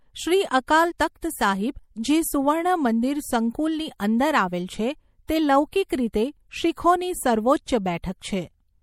શ્રી અકાલ તખ્ત સાહિબ, જે સુવર્ણ મંદિર સંકુલની અંદર આવેલ છે, તે લૌકિક રીતે શીખોની સર્વોચ્ચ બેઠક છે.